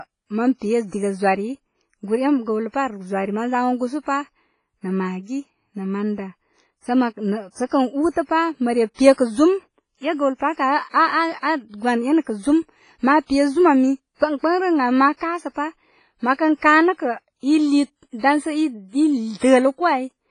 mə pe diga zwarii guren gəwlalturnpar zwari ma za ma gusu pā nə maggi nə manda sə sə kən uutə pā, mə re pe kə' zum e' gawlə pa kə aa wan ēnə kə zum. Mā pezum ami kpəy kpəŋrəm ən ami ma kasə pə. Mə kən ka nə kə' i lii i dələ koo ai